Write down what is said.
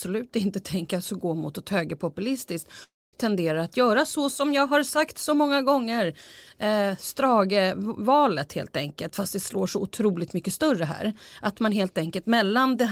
absolut inte tänka sig att gå mot ett högerpopulistiskt tenderar att göra så som jag har sagt så många gånger. Eh, Strage-valet helt enkelt, fast det slår så otroligt mycket större här. Att man helt enkelt mellan de